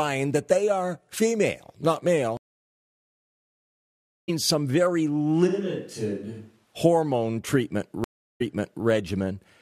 that they are female, not male, some very limited hormone treatment regimen,